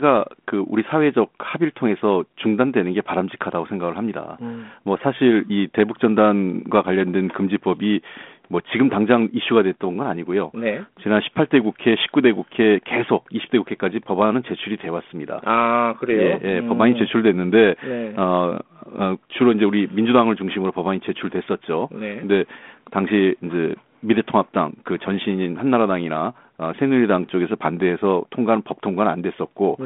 그 우리 사회적 합의를 통해서 중단되는 게 바람직하다고 생각을 합니다. 음. 뭐 사실 이 대북 전단과 관련된 금지법이 뭐 지금 당장 이슈가 됐던 건 아니고요. 네. 지난 18대 국회, 19대 국회 계속 20대 국회까지 법안은 제출이 돼 왔습니다. 아 그래요? 예, 예 음. 법안이 제출됐는데 네. 어, 어, 주로 이제 우리 민주당을 중심으로 법안이 제출됐었죠. 네. 근데 당시 이제 미래통합당 그 전신인 한나라당이나 어, 새누리당 쪽에서 반대해서 통과는 법 통과는 안 됐었고